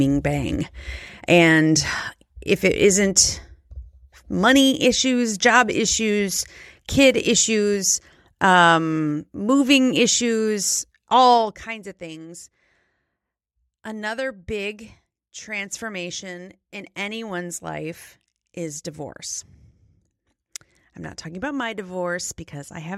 booming bang. And if it isn't money issues, job issues, kid issues, um, moving issues, all kinds of things, another big transformation in anyone's life is divorce. I'm not talking about my divorce because I haven't